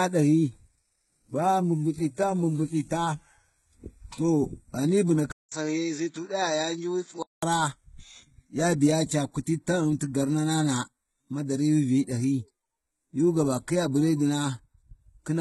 ɗhyi, ba a mbubulthita a mbulthita, to ghani bu ndaka sahyiyai sai tu ɗaya ya njuwi tsuwara, ya biya ca kuti taghin ti gwamana madari yu Vyi ɗahyi, yu gaba khiya Burodi na,